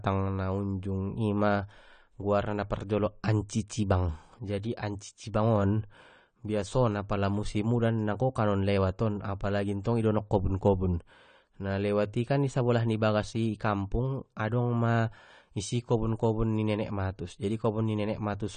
na unjung ima guarna na parjolo ancicibang jadi ancicibang on biasona pala musim udan nagokkan on lewat on apalagi i donok kobun kobun na lewati kan di sabolah ni bagas i kampung adong ma isi kobun ni nenek matus jadi kobun ni nenek matus